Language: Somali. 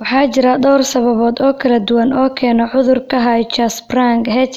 Waxaa jira dhowr sababood oo kala duwan oo keena cudurka Hirschsprunga